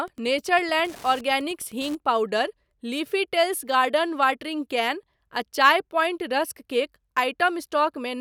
Natureland Organics हींग powder, Leafy Tales garden watering can आ Chai Point rusk cake item स्टॉकमे